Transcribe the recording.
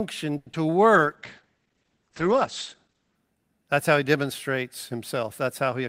function, to work through us. That's how he demonstrates himself. That's how he